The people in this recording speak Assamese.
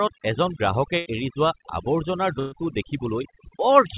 এজন গ্ৰাহকে এৰি থৈ যোৱা আবৰ্জনাৰ দ’মটো দেখিবলৈ বৰ